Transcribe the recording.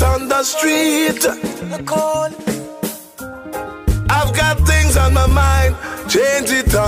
on the street. I've got things on my mind, change it on